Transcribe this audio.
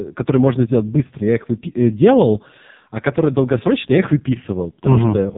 которые можно сделать быстро, я их выпи- э, делал, а которые долгосрочные, я их выписывал, потому угу. что,